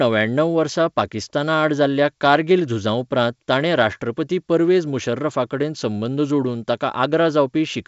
णव्याणव वर्सा पाकिस्तानाआड जाल्ल्या कारगील झुजाउपरांत ताणें राष्ट्रपती परवेझ मुशर्रफाकडेन संबंद जोडून ताका आग्रा जावपी शिखर